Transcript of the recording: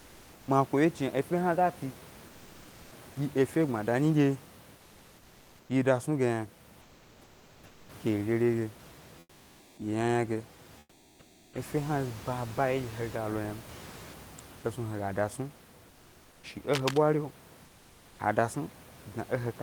ma ku ʻwye chi yna efe hna ga tsi yi efe gbamda nyi nɗye yi dasnu ge yna n, ke yi rere ge yi ynayna ge, efe hna baba yi ɗye he ga lo yna m, he snu hega dasnu shi é he ɓwari lo, ha dasnu dna é he